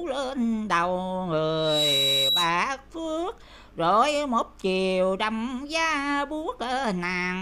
lên đầu người bạc phước rồi một chiều đâm da buốt nàng